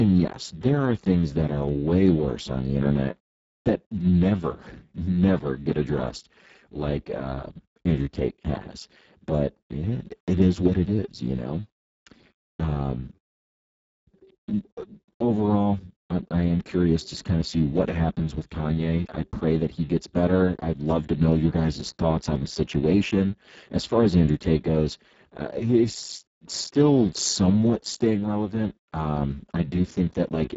And yes, there are things that are way worse on the internet that never, never get addressed, like uh, Andrew Tate has. But it, it is what it is, you know. Um, overall, I, I am curious to kind of see what happens with Kanye. I pray that he gets better. I'd love to know your guys' thoughts on the situation. As far as Andrew Tate goes, uh, he's still somewhat staying relevant. Um, I do think that like